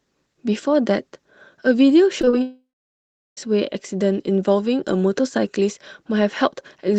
before that A video showing expressway accident involving A motorcyclist might have helped